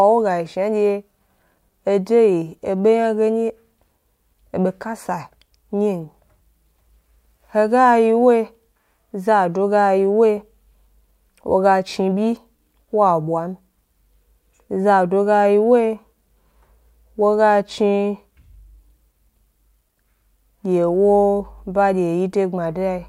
wo ga yi shna dye he de yi ebe ynage nyi bekasa nyi n. h e ga yi wo yi zado ga yi wo yi, wo ga chni byi wa bwa m, zado ga yi wo yi, wo ga chni dye wo ba dye e yi de gbmada yi,